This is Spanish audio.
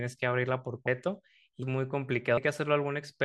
tienes que abrirla por completo y es muy complicado. que hacerlo algún experto